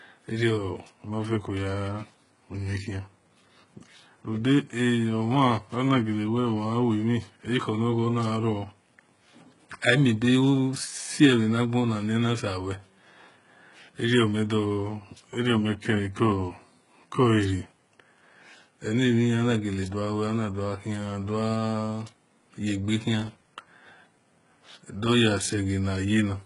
erio-ma feko ya gha iwe khirunde omhen ona gele-wel ole bhe yan ive mhi ekhor nor ghor na gha ro amie be sie bhena gbona neya shaa lue irio mel kolere ene-mhi ana gele doghe lue ana dor gha khian yeghe khian doyasel ghe na yena,